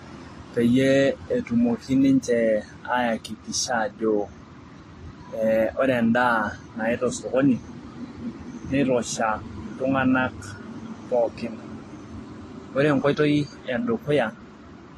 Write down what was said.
peyie etumoki ninche aayakikisha ajo, ee ore edaa naita osokoni nitosha iltunganak pookin. ore enkoitoi edukuya